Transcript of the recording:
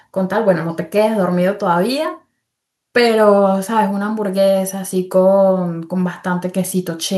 con tal, bueno, no te quedes dormido todavía, pero, ¿sabes? Una hamburguesa así con, con bastante quesito